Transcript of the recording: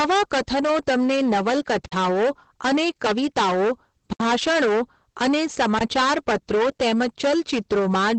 આવા કથનો તમને નવલકથાઓ અને કવિતાઓ, ભાષણો અને સમાચાર પત્રો તેમજ ચલચિત્રોમાં